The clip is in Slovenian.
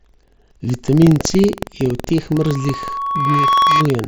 Vitamin C je v teh mrzlih dneh nujen.